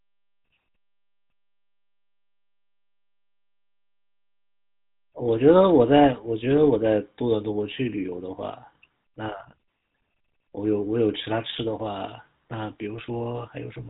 我觉得我在我觉得我在多伦多我去旅游的话，我有我有其他吃的话，那比如说还有什